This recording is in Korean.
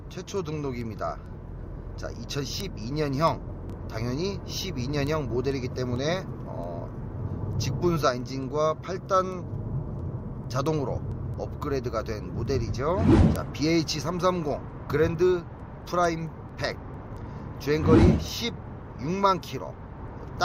최초 등록입니다 자 2012년형 당연히 12년형 모델이기 때문에 어, 직분사 엔진과 8단 자동으로 업그레이드가 된 모델이죠 자, BH330 그랜드 프라임 팩 주행거리 16만 키로딱